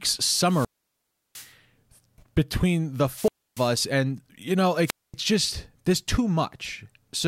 between the and you know, like it's just there's too much.